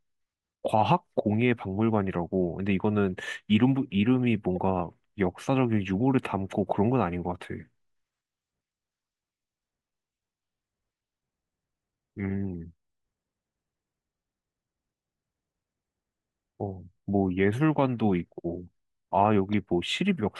과학공예 박물관이라고. 근데 이거는 이름 이름이 뭔가 역사적인 유물을 담고 그런 건 아닌 것 같아. 음, 어, 뭐 예술관도 있고, 아, 여기 뭐 시립 역사